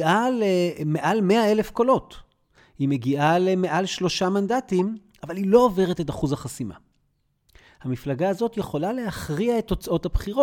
למעל 100 אלף קולות. היא מגיעה למעל שלושה מנדטים, אבל היא לא עוברת את אחוז החסימה. המפלגה הזאת יכולה להכריע את תוצאות הבחירות,